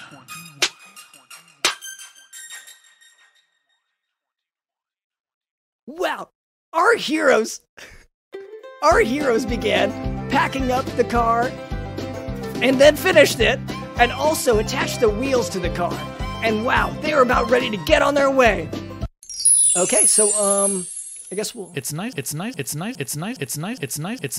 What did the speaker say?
Wow, our heroes, our heroes began packing up the car and then finished it and also attached the wheels to the car. And wow, they were about ready to get on their way. Okay, so um I guess we'll It's nice